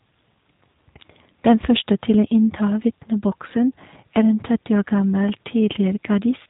Den første til å innta vitneboksen er en 30 år gammel tidligere gardist.